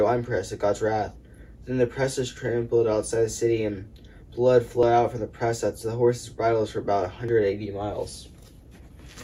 winepress of God's wrath. Then the presses trampled outside the city, and blood flowed out from the press up to the horses' bridles for about 180 miles.